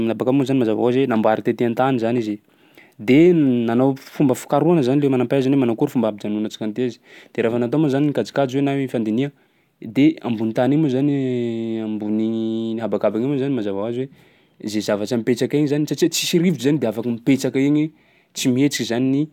amin'ny habaka moa zany mazava hoazy hoe namboary tety an-tany zany izy. De nanao f- fomba fikarohagna zany le manam-pahaizana hoe manao akory fomba ampijanonantsika an'ity hoy izy. De raha fa natao moa zany ny kajikajy hoe na hoe fandiniha de ambony tany igny moa zany ambony igny habakabaka igny moa zany mazava hoazy hoe zay zavatra mipetsaky egny zany satsia tsisy rivotsy zany de afaky mipetsaky egny, tsy mihetsiky zany ny